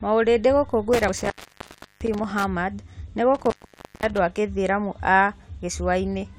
Maulidi, gũkũngũĩra Muhammad, nĩ a Gĩithĩramu a gĩcũa-inĩ.